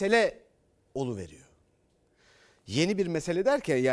mesele oluveriyor. Yeni bir mesele derken yani